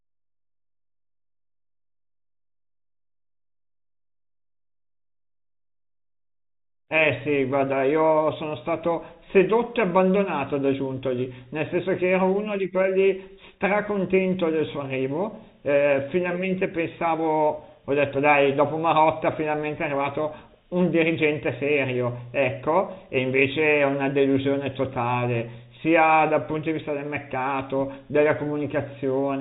Eh sì, guarda, io sono stato sedotto e abbandonato da Giuntoli, nel senso che ero uno di quelli stracontento del suo arrivo, eh, finalmente pensavo, ho detto dai, dopo Marotta finalmente è arrivato un dirigente serio, ecco, e invece è una delusione totale, sia dal punto di vista del mercato, della comunicazione,